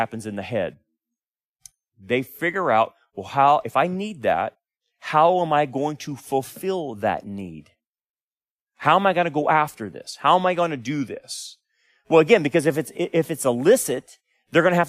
happens in the head, they figure out, well, how, if I need that, how am I going to fulfill that need? How am I going to go after this? How am I going to do this? Well, again, because if it's, if it's illicit, they're going to have